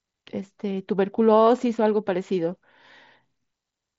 este, tuberculosis o algo parecido.